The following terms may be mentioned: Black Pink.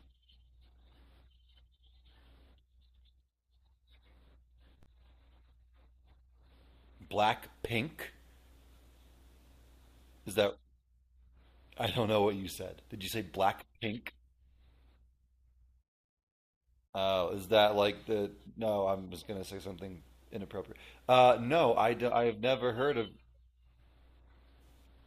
Black Pink? Is that I don't know what you said. Did you say Black Pink? Oh, is that like the no, I'm just gonna say something inappropriate. Uh no, I d I've never heard of